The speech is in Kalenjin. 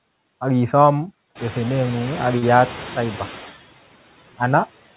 akisom besenet ngung, akiyaat cyber. Anan,